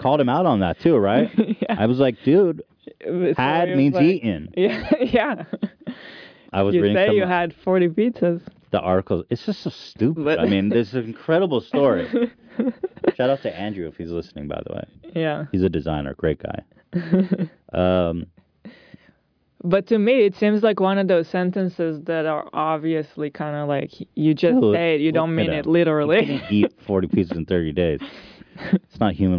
called him out on that too, right? yeah. I was like, dude, was had means like, eaten. Yeah, yeah. I was you reading. some, you had 40 pizzas. The article. It's just so stupid. But I mean, this is an incredible story. Shout out to Andrew if he's listening, by the way. Yeah. He's a designer, great guy. um, but to me, it seems like one of those sentences that are obviously kind of like you just say it, you don't mean it, it literally. eat 40 pizzas in 30 days. It's not humanly